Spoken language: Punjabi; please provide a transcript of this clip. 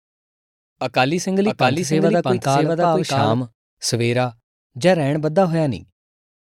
ਅਕਾਲੀ ਸਿੰਘ ਲਈ ਪੰਥ ਸੇਵਾ ਦਾ ਕੋਈ ਕਾਲ ਭਾਵ ਸ਼ਾਮ ਸਵੇਰਾ ਜਾਂ ਰਹਿਣ ਬੱਧਾ ਹੋਇਆ ਨਹੀਂ